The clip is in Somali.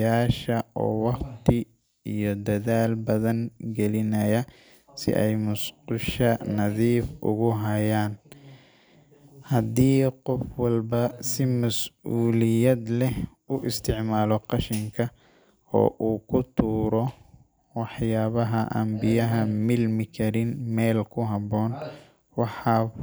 oo waqti iyo dadaal badan gelinaya si ay musqusha nadiif ugu hayaan. Haddii qof walba si mas’uuliyad leh u isticmaalo qashinka, oo uu ku tuuro waxyaabaha aan biyaha milmi karin meel ku habboon, waxaa